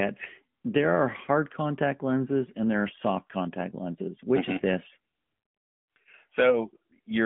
There are hard contact lenses and there are soft contact lenses. Which mm-hmm. is this? So you're